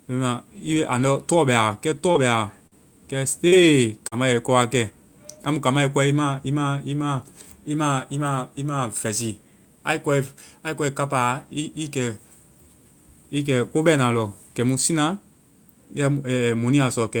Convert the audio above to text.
Bɛma andɔ tɔ bɛ aɔ. Kɛ tɔ bɛ aɔ, kɛ still kambá yɛ i kɔ wa kɛ. Amu kambá, a i kɔe, i ma, i ma, i ma, i ma vɛsii. A i kɔe-a i kɔe kapaa, i kɛ-i kɛ ko bɛna lɔ. Kɛmu siina ya-ɛ mɔnu yasɔ